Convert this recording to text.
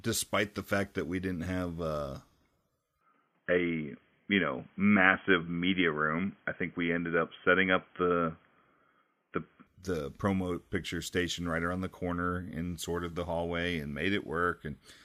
despite the fact that we didn't have uh, a you know massive media room, I think we ended up setting up the the the promo picture station right around the corner in sort of the hallway and made it work and